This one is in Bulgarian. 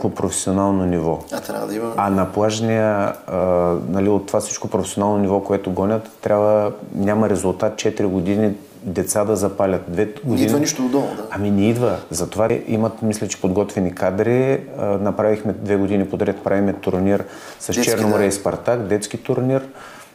професионално ниво. А трябва да има. А на плажния, а, нали, от това всичко професионално ниво, което гонят, трябва, няма резултат 4 години деца да запалят. Две години... Не идва нищо отдолу, да. Ами не идва. Затова те имат, мисля, че подготвени кадри. А, направихме две години подред, правиме турнир с Черноморе да. и Спартак, детски турнир